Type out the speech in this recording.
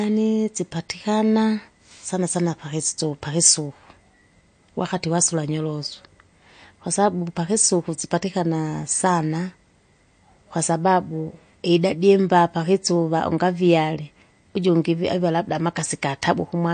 jamajanii sipatikana, sana sana pakistu pakisuku, wakati wasula nyorosu, kwasabu pakisuku sipatikanaa sana, kwasababu idadi imbapa pakisiku va- ungavyala, ujungi ivi avia labda amakasi gatabu